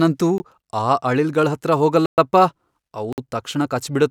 ನಾನಂತೂ ಆ ಅಳಿಲ್ಗಳ್ ಹತ್ರ ಹೋಗಲ್ಲಪ್ಪ, ಅವು ತಕ್ಷಣ ಕಚ್ಬಿಡತ್ವೆ